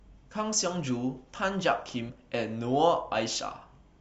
Kang Siong Joo Tan Jiak Kim and Noor Aishah